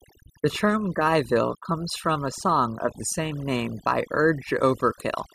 The term "Guyville" comes from a song of the same name by Urge Overkill.